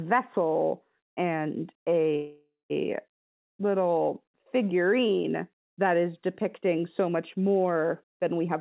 vessel and a little figurine that is depicting so much more than we have